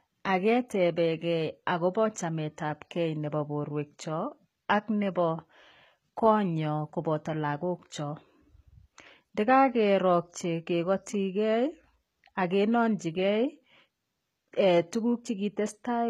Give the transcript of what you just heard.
aketebekei akobo chametab gei nebo borwekcho ak nebo konyo koboto lakokcho ndikakerokche kekotikei agenonjigei tukuk chekatestai